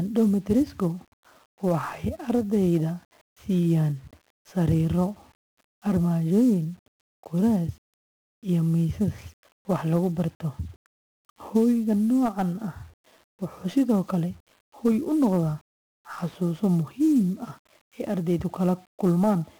dormitories-ku waxay ardayda siiyaan sariiro, armaajooyin, kuraas iyo miisas wax lagu barto. Hoyga noocan ah wuxuu sidoo kale hooy u noqdaa xusuuso muhiim ah oo ardaydu kala kulmaan